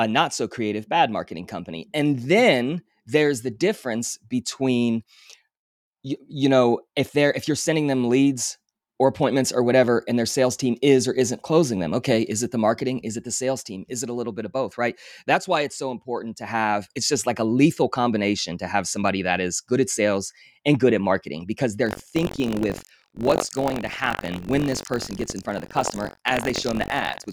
a not so creative bad marketing company and then there's the difference between you, you know if they're if you're sending them leads or appointments or whatever and their sales team is or isn't closing them okay is it the marketing is it the sales team is it a little bit of both right that's why it's so important to have it's just like a lethal combination to have somebody that is good at sales and good at marketing because they're thinking with what's going to happen when this person gets in front of the customer as they show them the ads which